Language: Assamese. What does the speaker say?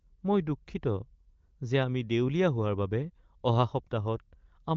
মই দুঃখিত যে আমি দেউলিয়া হোৱাৰ বাবে অহা সপ্তাহত